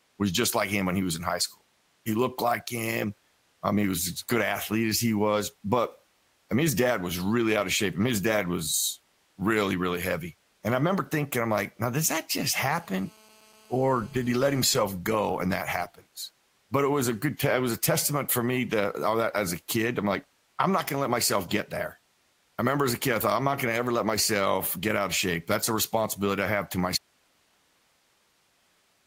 was just like him when he was in high school. He looked like him. I mean, he was as good athlete as he was, but I mean, his dad was really out of shape. I mean, his dad was really, really heavy. And I remember thinking, I'm like, now, does that just happen? or did he let himself go and that happens? But it was a good, te- it was a testament for me to all that as a kid. I'm like, I'm not going to let myself get there. I remember as a kid, I thought, I'm not going to ever let myself get out of shape. That's a responsibility I have to myself